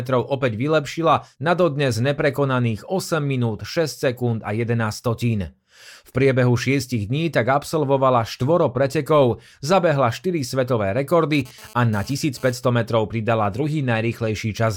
metrov opäť vylepšila na dodnes neprekonaných 8 minút 6 sekúnd a 11 stotín. V priebehu šiestich dní tak absolvovala štvoro pretekov, zabehla 4 svetové rekordy a na 1500 metrov pridala druhý najrýchlejší čas